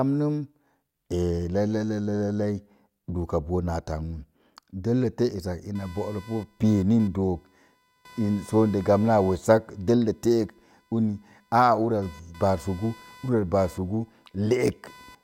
tamnən, ee lalla, lalla, lallai, duuka boo naa tamnəm. Dəllə tlo esak ina boꞌrə pu pii ni ndook, in gamna wessa dəllə te'ek, uni aa uraz baar sugu, uraz baar sugu, le'ek